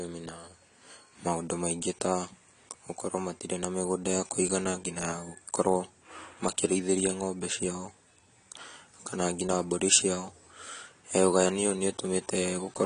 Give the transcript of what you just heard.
arĩmi na maũndũ maingĩ ta gũkorwo matirĩ na mĩgũnda ya kũigana nginya ya gũkorwo makĩrĩithĩria ng'ombe ciao kana nginya mbũri ciao. Ũgayania ũyũ nĩ ũtũmĩte gũkorwo